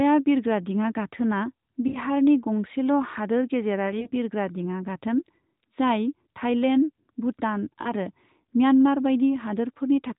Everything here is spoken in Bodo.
बिरग्रादिङा गाथोनआ बिहारनि गंसेल' हादोर गेजेरारि बिरग्रा दिङा गाथोन, जाय थाईलेन्ड, भूटान आरो म्यान्मार बायदि हादोरफोरनि